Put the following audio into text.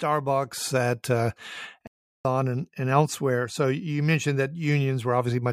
Starbucks, at uh, Amazon, and, and elsewhere. So you mentioned that unions were obviously much